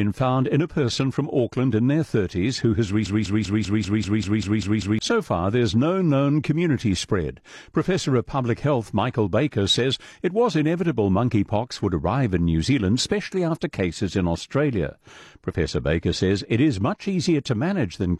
been found in a person from Auckland in their 30s who has recently So far, there's no known community spread. Professor of Public Health Michael Baker says it was inevitable monkeypox would arrive in New Zealand, especially after cases in Australia. Professor Baker says it is much easier to manage than